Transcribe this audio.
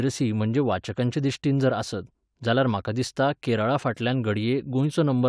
literacy म्हणजे वाचकांचे दिश्टीन जर आसत, जाल्यार म्हाका दिसता केरळाफाटल्यान घडये गोंयचो नंबर